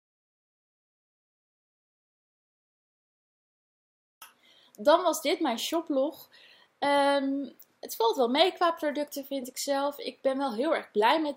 Dan was dit mijn shoplog. Ehm, het valt wel mee qua producten, vind ik zelf. Ik ben wel heel erg blij met